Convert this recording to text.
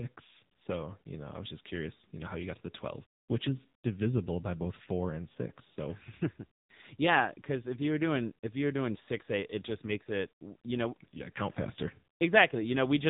six. So, you know, I was just curious, you know, how you got to the 12, which is divisible by both four and six. So. yeah because if you were doing if you were doing six eight it just makes it you know yeah count faster Exactly. You know, we just